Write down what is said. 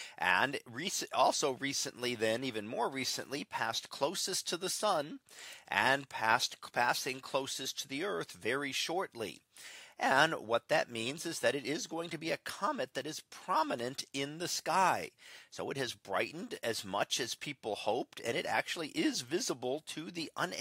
and also recently then even more recently passed closest to the sun and passed passing closest to the earth very shortly. And what that means is that it is going to be a comet that is prominent in the sky. So it has brightened as much as people hoped and it actually is visible to the